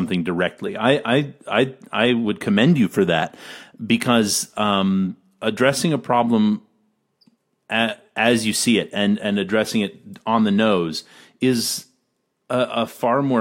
something directly. I I I, I would commend you for that because um, addressing a problem as you see it and and addressing it on the nose is a, a far more